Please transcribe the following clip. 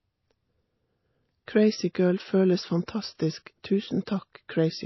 Crazygirl føles fantastisk, tusen takk